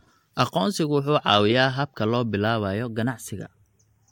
Aqoonsigu wuxuu caawiyaa habka loo bilaabayo ganacsiga.